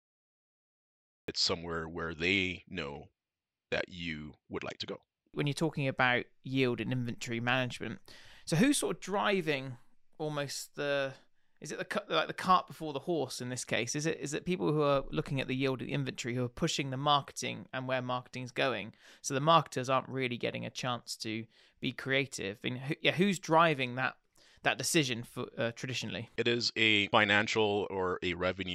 it's somewhere where they know that you would like to go. When you're talking about yield and inventory management, so who's sort of driving almost the is it the like the cart before the horse in this case? Is it is it people who are looking at the yield of the inventory who are pushing the marketing and where marketing's going? So the marketers aren't really getting a chance to be creative. And who, yeah, who's driving that that decision for uh, traditionally? It is a financial or a revenue